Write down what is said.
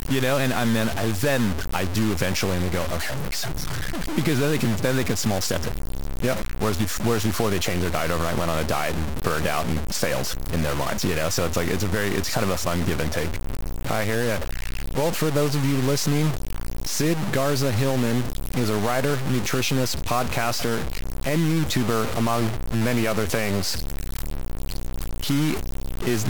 you know and and then and then i do eventually and they go okay because then they can then they can small step it. Yep. Whereas, bef- whereas before they changed their diet overnight, went on a diet and burned out and failed in their minds, you know? So it's like, it's a very, it's kind of a fun give and take. I hear you. Well, for those of you listening, Sid Garza Hillman is a writer, nutritionist, podcaster, and YouTuber, among many other things. He is